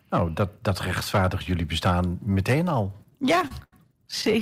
Nou, dat, dat rechtvaardigt jullie bestaan meteen al. Ja, zeker.